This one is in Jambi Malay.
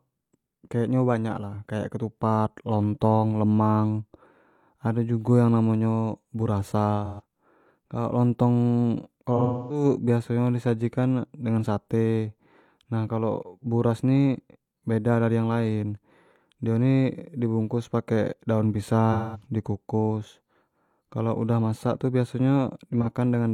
kayak nyo banyak lah kayak ketupat, lontong, lemang, ado jugo yang namo nyo burasa kayak lontong, kalau lontong, tu biaso nyo di sajikan dengan sate nah kalo buras ni beda dari yang lain dio ni di bungkus pake daun pisang, di kukus kalo udah masak tu biaso nyo di makan dengan